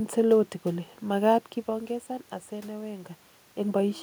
Anncelotti kole makat kipongesan Arsene Wenger eng' poishet